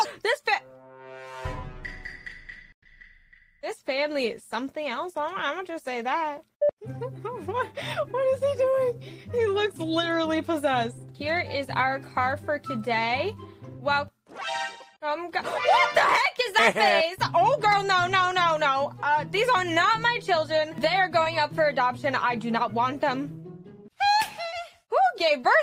something else. I'm, I'm gonna just say that. what, what is he doing? He looks literally possessed. Here is our car for today. Well, um, what the heck is that face? Oh, girl, no, no, no, no. Uh, these are not my children. They are going up for adoption. I do not want them. Who gave birth